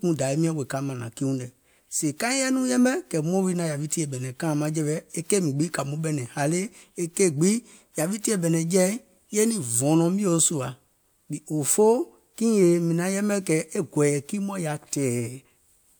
dȧwi miɔ̀ŋ wèè ka mȧnȧŋ kiiuŋ nɛ̀, sèè kaiŋ yɛi nɔŋ yɛmɛ̀, kɛ̀ muȧŋ wii naȧŋ yȧwi tìyèe ɓɛ̀nɛ̀ŋ kȧȧìŋ maŋjɛ̀wɛ, e keìm gbiŋ kȧ muiŋ ɓɛ̀nɛ̀ŋ hȧlee e keì gbiŋ yȧwi tìyèe ɓɛ̀nɛ̀ŋ jɛ̀i ye niŋ vɔ̀ɔ̀nɔ̀ŋ mìò sùȧ, òfoo kiìŋ yèèe, mìŋ naŋ yɛmɛ̀ kɛ̀ e gɔ̀ɔ̀yɛ̀ kii mɔ̀ɛ̀ yaȧ tɛ̀ɛ̀.